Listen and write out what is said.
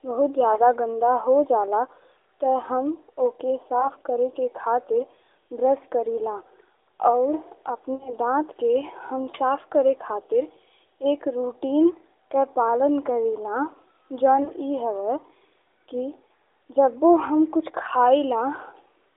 बहुत जादा गंदा हो जाला ते हम ओके साफ करेके खातिर ब्रश कइला और अपने दाँत के हम साफ करे खातिर एक रूटीन के पालन कइला जौन ए हवे कि जब्बो हम कुछ खइला